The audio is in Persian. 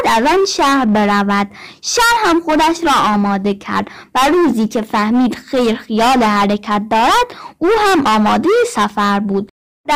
از آن شهر برود شهر هم خودش را آماده کرد و روزی که فهمید خیر خیال حرکت دارد او هم آماده سفر بود